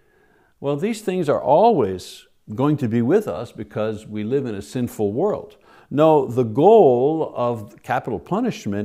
Well, these things are always going to be with us because we live in a sinful world. No, the goal of capital punishment